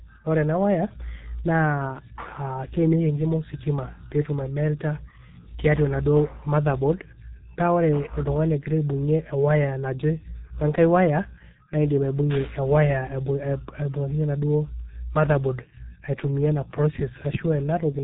Ore ena waya, naa keimieki enkima ositima petum aimelta tiatua enaduo motherboard ,pa ore oltung'ani ogira aibung'ie ewaya naje wenkae waya, naidim aibung'ie ewaya pokin enaduo motherboard, aitumia ena process ashu enatoki